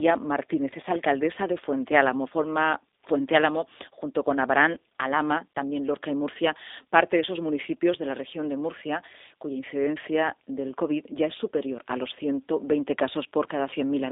Martínez, es alcaldesa de Fuente Álamo, forma Fuente Álamo, junto con Abarán, Alama, también Lorca y Murcia, parte de esos municipios de la región de Murcia cuya incidencia del COVID ya es superior a los 120 casos por cada 100.000